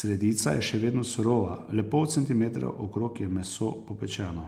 Sredica je še vedno surova, le pol centimetra okrog je meso popečeno.